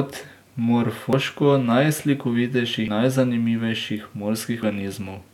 od morfološko najslikovitejših najzanimivejših morskih organizmov.